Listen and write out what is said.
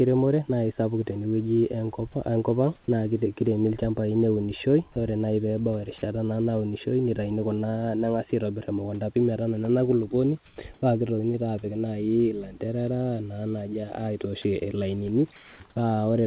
enkiremore naa kisapuk tenkop ang naa kiremi ilchambai neunishoi. Ore naji naa naji pebau erishata naunishoi nitayuni kuna, nengasi aitobir emukunta , metanana ena kulupuoni paa kitokini nai apik ilanterera naa naji aitosh ilainini. Paa ore